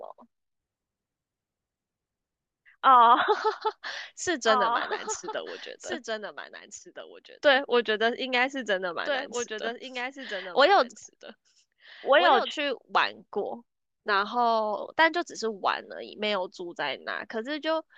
么？哦，是真的蛮难吃的，我觉得。对，我觉得应该是真的蛮难吃的。我有我有去玩过，然后但就只是玩而已，没有住在那。可是就